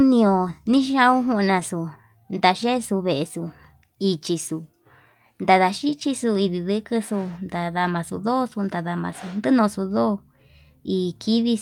nunio nichauxu njuna, ndaxuu ndayexu vexuu ichixu ndadaxhichixu indidexuxu ndada xudoxo ndadamaxu, ndenoxo ndo'ó ikidixuu